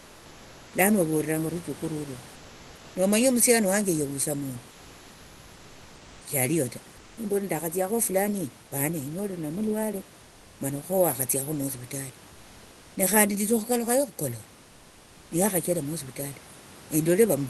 lano ovoleranga oruchukuu rurwo nomanye omusiani wanje ye husamule shaliyo khemumbolera nakhatsiakho wa fulani iyi vane enyolire nomulwale mana khowakhatsiakhu muhosivitali ne khandi nditsa okhukalukhayo khukolova niyakhacherera muhosivitali endole